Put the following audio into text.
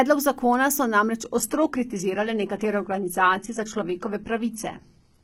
Predlog zakona so namreč ostro kritizirale nekatere organizacije za človekove pravice.